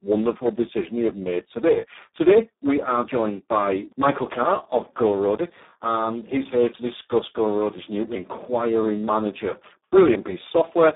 wonderful decision you've made today. Today, we are joined by Michael Carr of Go Roadie, and he's here to discuss Go Roadie's new inquiry manager Brilliant piece of software.